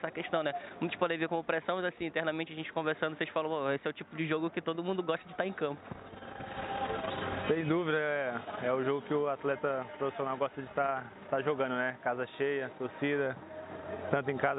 essa questão, né, muitos podem ver como pressão, mas assim, internamente a gente conversando, vocês falam, oh, esse é o tipo de jogo que todo mundo gosta de estar em campo. Sem dúvida, é, é o jogo que o atleta profissional gosta de estar, de estar jogando, né, casa cheia, torcida, tanto em casa